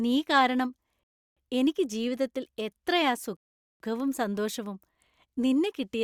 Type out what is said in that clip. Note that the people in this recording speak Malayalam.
നീ കാരണം എനിക്ക് ജീവിതത്തിൽ എത്രയാ സുഖവും സന്തോഷവും! നിന്നെ കിട്ടിയത്